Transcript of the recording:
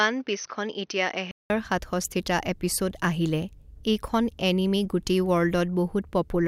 one পিছখন এতিয়া এহেজাৰ সাতষষ্ঠিটা এপিছ'দ আহিলে, এইখন এনিমে গোটেই ৱৰ্ল্ডত বহুত পপুলাৰ